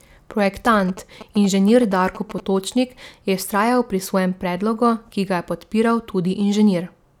Projektant, inženir Darko Potočnik, je vztrajal pri svojem predlogu, ki ga je podpiral tudi Inženir.